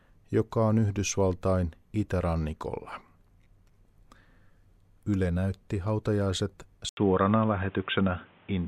joka on Yhdysvaltain itärannikolla. Yle näytti hautajaiset suorana lähetyksenä